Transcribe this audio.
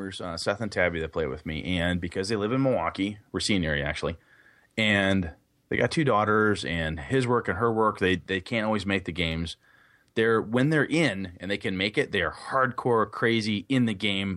uh, Seth and Tabby, that play with me, and because they live in Milwaukee, Racine area actually, and they got two daughters, and his work and her work, they they can't always make the games. They're when they're in and they can make it, they are hardcore, crazy in the game,